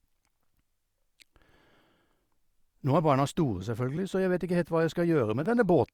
Nå er barna store, selvfølgelig, så jeg vet ikke helt hva jeg skal gjøre med denne båten.